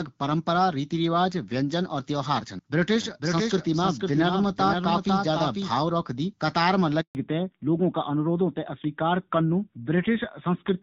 परंपरा, रीतिरिवाज, व्यंजन और त्यौहार छन। ब्रिटिश संस्कृति मा विनम्रता काफ़ी ज्यादा भाव रखदी। कतार मा लगीक थें लोगों का अनुरोधों थें अस्वीकार करनू ब्रिटिश संस्कृति